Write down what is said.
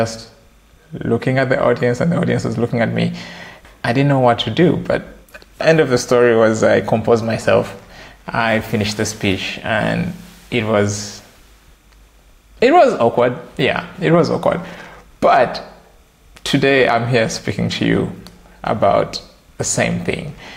just looking at the audience and the audience was looking at me. I didn't know what to do, but end of the story was I composed myself. I finished the speech and it was it was awkward. Yeah, it was awkward. But today I'm here speaking to you about the same thing.